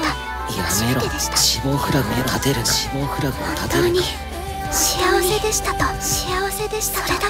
は初めてでしたやめろ死亡フラグを立てるな本当に幸せでしたとそれだ